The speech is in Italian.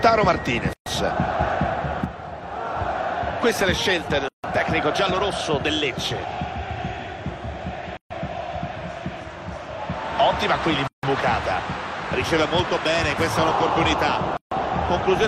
Lautaro Martinez. Queste le scelte del tecnico giallo-rosso del Lecce. ottima qui l'imbucata riceve molto bene questa è un'opportunità conclusione